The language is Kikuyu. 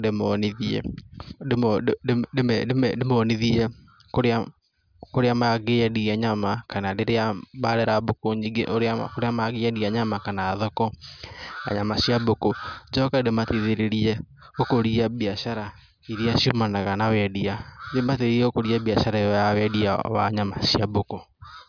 ndĩmonithie ndĩmonithie kũrĩa mangĩendia nyama kana rĩrĩa marera mbũkũ nyingĩ ũrĩa mangĩendia nyama kana thoko ya nyama cia mbũkũ, njoke ndĩmateithĩrĩrie gũkũria biacara iria ciumanaga na wendia, ndĩmateithie gũkũria biacara ĩyo ya wendia wa nyama cia mbũkũ.